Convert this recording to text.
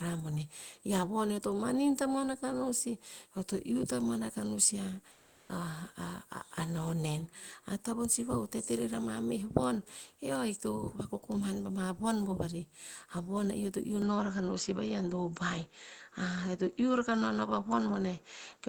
hara boneh, i a von eo to manin tamuan akah no sih. Eo to iuh tamuan akah noh sih a- a- a- ah noh nen. Atavon sih va utet arer sih ama meh von, eo ahik to vakokoman pa ma oh varih. A von eo to iuh noh rakah no sih va'i ah dubai. eo to iuh noh rakah pah von boneh. Ko noh